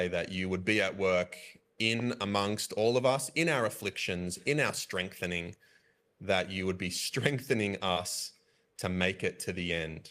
that you would be at work in amongst all of us, in our afflictions, in our strengthening, that you would be strengthening us to make it to the end.